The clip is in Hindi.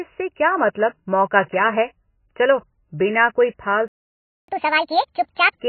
इससे क्या मतलब मौका क्या है, चलो बिना कोई फालतू सवाल किए चुपचाप